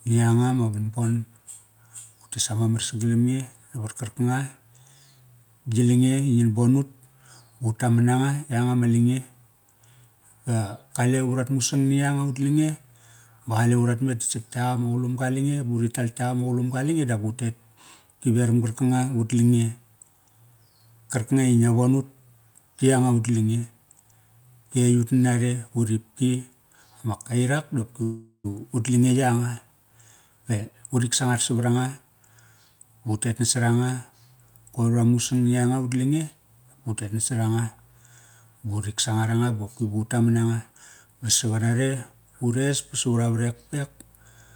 ni yanga ma vanbon. Utes ama mar sagalam nge navat karkanga gi lange i ngin bon ut ba ut taman nanga, yanga ma lange. Da kale urat musang na yanga ut lange, ba qale urat met sat yak ama qulumga lange. Dap utet ki veram qarkanga ut lange. Karkanga i ngia von ut ti yanga ut lange. Ki aiyut nanre, uripki ma Kairak doki ut lange yanga. Ve urik sangar savaranga. Ba utet nasaranga. Koir ura musang na yanga ut lange. Utet nasaranga. Ba urik sangar anga ba opki vu taman nanga. Ba sa qarare, ures ba sa ura varekpek